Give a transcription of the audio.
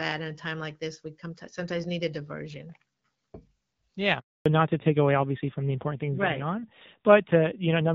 bad in a time like this. We come to, sometimes need a diversion. Yeah. not to take away obviously from the important things right. going on, but to you know